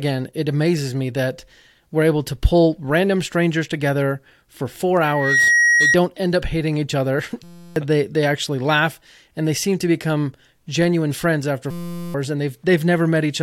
again, it amazes me that we're able to pull random strangers together for four hours. They don't end up hating each other. they, they actually laugh and they seem to become genuine friends after hours. And they've they've never met each